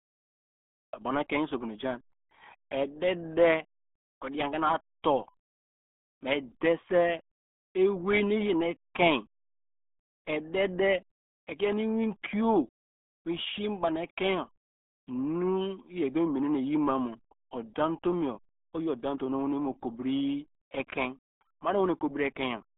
Edede ekro dian ke na atu me de se ewei nu eyi ene ekein. Edede akro yaw nu iwin kio me si se mu baw mu ekein yor inum nu iyor igo mi mene ne oyin ma mu, odam tum yor, oyi odam tum nu owene me kro bri ekein, man nu owene kro bri ekein yor, oyor